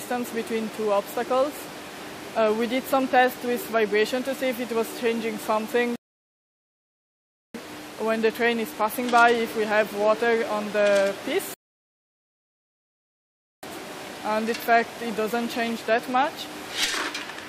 distance between two obstacles. Uh, we did some tests with vibration to see if it was changing something when the train is passing by, if we have water on the piste. And in fact, it doesn't change that much.